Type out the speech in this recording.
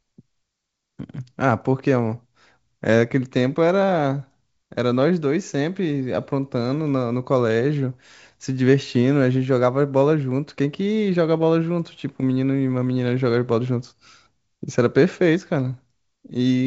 Ah, por quê? É, aquele tempo era era nós dois sempre aprontando no, no colégio, se divertindo, a gente jogava bola junto. Quem que joga bola junto? Tipo, um menino e uma menina jogam bola junto. Isso era perfeito, cara. E